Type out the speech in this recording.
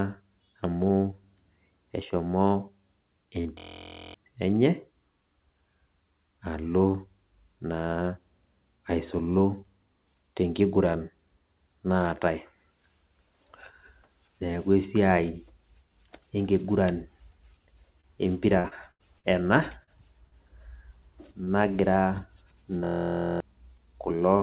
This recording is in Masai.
amu eshomo entim enye, alo naa aisulu tenkiguran naatae. Neeku esiai enkiguran empira ena, nagira naa kulo